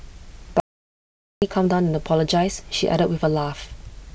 but calm down and apologise she added with A laugh